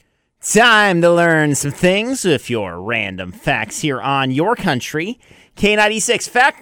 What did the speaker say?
Time to learn some things with your random facts here on your country. K96. Fact